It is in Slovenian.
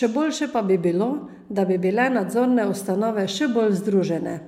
Še boljše pa bi bilo, da bi bile nadzorne ustanove še bolj združene.